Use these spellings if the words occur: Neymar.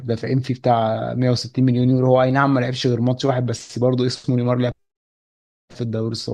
دافعين فيه بتاع 160 مليون يورو هو اي نعم ما لعبش غير ماتش واحد بس برضه اسمه نيمار لعب في الدوري السعودي